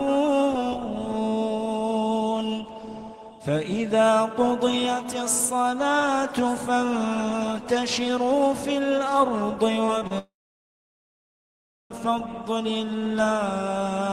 تعلمون فإذا قضيت الصلاة فانتشروا في الأرض وابتغوا فضل